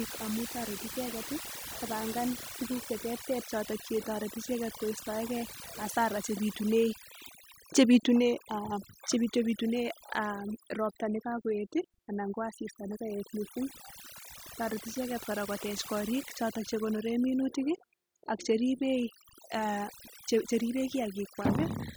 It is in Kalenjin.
amun tareti icheket kobangan tuguk cheterter choton chetareti icheket kostaengei Asara chebitunei robta nekakoet anan ko asista nekaet mising tareti icheket koteche korik choton chekonoren minutik ak cheribei kiyagik chwak